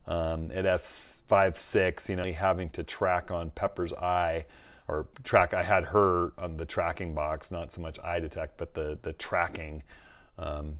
um, at f5.6, you know, having to track on Pepper's eye or track, I had her on the tracking box, not so much eye detect, but the, the tracking, um,